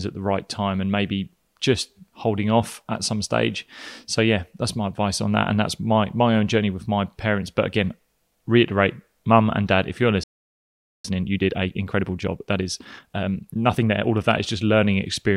at the right time and maybe just holding off at some stage so yeah that's my advice on that and that's my my own journey with my parents but again reiterate mum and dad, if you're listening, you did a incredible job. That is um, nothing there. All of that is just learning experience.